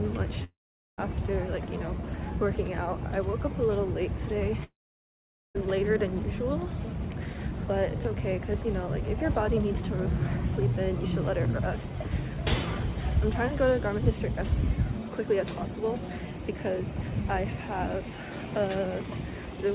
much after like you know working out. I woke up a little late today later than usual but it's okay because you know like if your body needs to sleep in you should let it rest. I'm trying to go to Garment District as quickly as possible because I have a Zoom